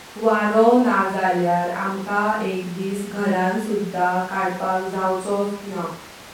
वरण न्हां जळ्यार आमका एक दिस घरां सुधा कडपाक जाऊचोना।